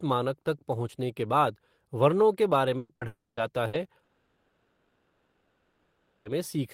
मानक तक पहुंचने के बाद, वर्णों के बारे में पढ़ाया जाता है में सीखता